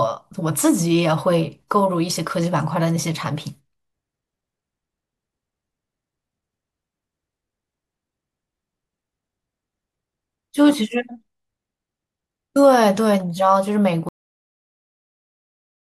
我我自己也会购入一些科技板块的那些产品。就其实对对，你知道，就是美国